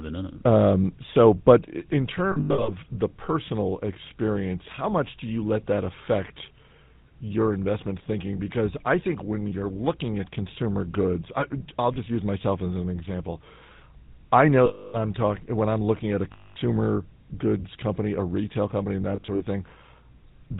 been in it. Um, so, but in terms of the personal experience, how much do you let that affect? Your investment thinking, because I think when you're looking at consumer goods, I, I'll just use myself as an example. I know I'm talking, when I'm looking at a consumer goods company, a retail company, and that sort of thing,